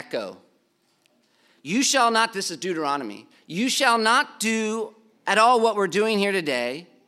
echo. You shall not, this is Deuteronomy, you shall not do at all what we're doing here today,